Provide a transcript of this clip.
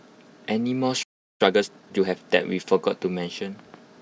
any more struggles you have that we forgot to mention